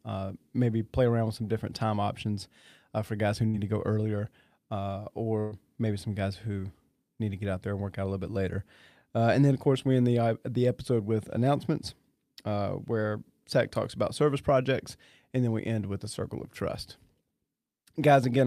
uh, maybe play around with some different time options uh, for guys who need to go earlier, uh, or maybe some guys who need to get out there and work out a little bit later. Uh, and then, of course, we end the, uh, the episode with announcements uh, where Zach talks about service projects, and then we end with a circle of trust guys, again,